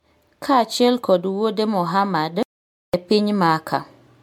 kaachiel kod wuode Mohammad, e piny Maka